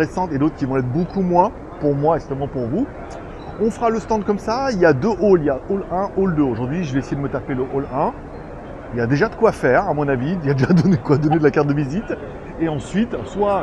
intéressantes et d'autres qui vont être beaucoup moins pour moi et seulement pour vous. On fera le stand comme ça, il y a deux halls, il y a hall 1, hall 2. Aujourd'hui, je vais essayer de me taper le hall 1. Il y a déjà de quoi faire, à mon avis. Il y a déjà donné quoi donner de la carte de visite. Et ensuite, soit